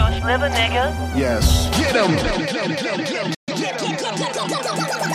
Goose liver, nigga. Yes. Get him.